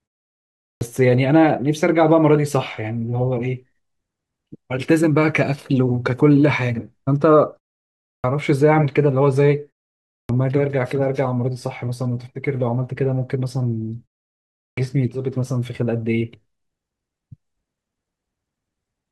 بس يعني انا نفسي ارجع بقى المره دي صح يعني اللي هو ايه التزم بقى كاكل وككل حاجه انت ما تعرفش ازاي اعمل كده اللي هو ازاي لما اجي ارجع كده ارجع المره دي صح مثلا وتفتكر لو عملت كده ممكن مثلا جسمي يتظبط مثلا في خلال قد ايه